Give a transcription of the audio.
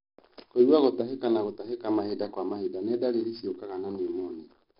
Kũigua gũtahĩka na gũtahĩka mahinda kwa mahinda nĩ ndariri ciũkaga na pneumonia.